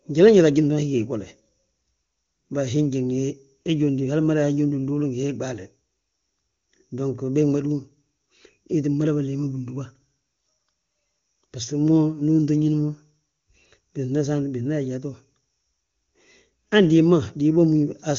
njaloo njali agíni be, he gí hii gole; Bari hii njiŋni he, hal mada yaa ajóondi ngi hii ɓaale, dong beg ma du, ii tti mada bà deemi bindúba. Baso mo ndu unto ñín mo, binan saant bina yaa jato, han diib ma, diib hommu has,